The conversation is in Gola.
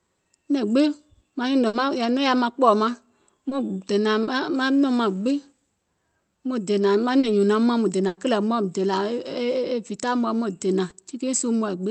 muŋ